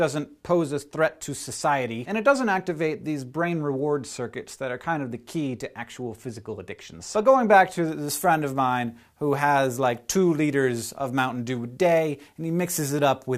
doesn't pose a threat to society, and it doesn't activate these brain reward circuits that are kind of the key to actual physical addictions. But going back to this friend of mine who has like two liters of Mountain Dew a day, and he mixes it up with